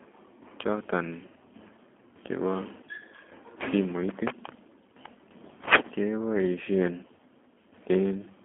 choton chebo simoit ii keboishen en